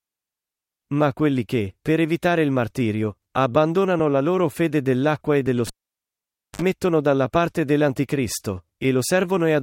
Ma quelli che, per evitare il martirio, abbandonano la loro fede dell'acqua e dello mettono dalla parte dell'Anticristo, e lo servono e